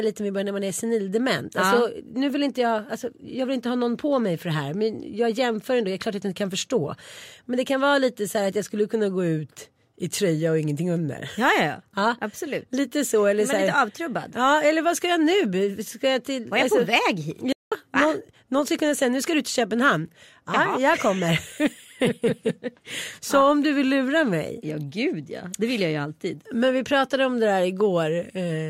lite med när man är senildement. Alltså, ja. nu vill inte jag, alltså, jag vill inte ha någon på mig för det här men jag jämför ändå, jag är klart att jag inte kan förstå. Men det kan vara lite så här att jag skulle kunna gå ut i tröja och ingenting under. Ja, ja, ja. absolut. Lite så. Eller så här, lite avtrubbad. Ja, eller vad ska jag nu? Ska jag till, Var jag alltså, på väg hit? Ja, Va? någon, någon skulle kunna säga nu ska du till Köpenhamn. Ja, jag kommer. så ja. om du vill lura mig. Ja, gud ja. Det vill jag ju alltid. Men vi pratade om det där igår. Eh,